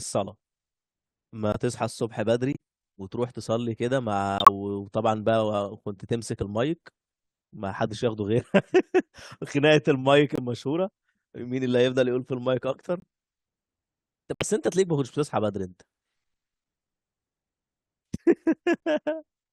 الصلاه ما تصحى الصبح بدري وتروح تصلي كده مع وطبعا بقى كنت تمسك المايك ما حدش ياخده غير خناقه المايك المشهوره مين اللي هيفضل يقول في المايك اكتر بس انت تلاقيك ما كنتش بتصحى بدري انت